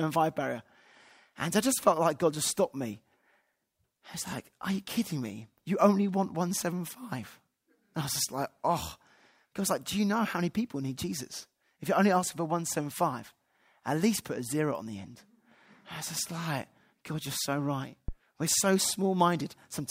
175 barrier. And I just felt like God just stopped me. I was like, Are you kidding me? You only want 175. And I was just like, Oh. God was like, Do you know how many people need Jesus? If you are only asking for 175, at least put a zero on the end. I was just like, God, you're so right. We're so small minded